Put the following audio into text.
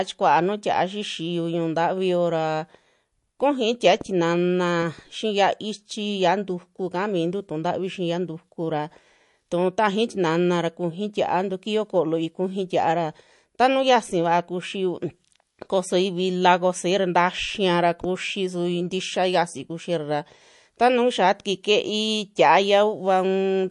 chi kuaa nuu tia'a xixiyu ñu'un ntavi yoo ra kujui tia'a tinana xii yia'a ichi, yia'a ntuku kaa mintu tu'un ntavi yi'i yia'a ntukura tuu tajai tinana ra kujui tia', tukui yo'o ko'o looi kuji tia'a ra, tanuu xiasi vaa kuxiyu kosooi vila, kosooi ra ntaxia ra kuxii su i'in tixa yasi kuxira ra, ta nuu xia tukui keei tia'a yia'a u'uva u'un